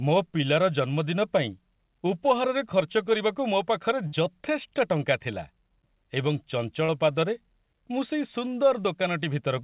ମୋ ପିଲାର ଜନ୍ମଦିନ ପାଇଁ ଉପହାରରେ ଖର୍ଚ୍ଚ କରିବାକୁ ମୋ ପାଖରେ ଯଥେଷ୍ଟ ଟଙ୍କା ଥିଲା ଏବଂ ଚଞ୍ଚଳ ପାଦରେ ମୁଁ ସେଇ ସୁନ୍ଦର ଦୋକାନଟି ଭିତରକୁ